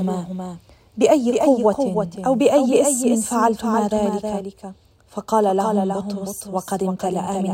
وسألوهما بأي قوة أو بأي اسم فعلتما ذلك؟ فقال لهم بطرس وقد امتلأ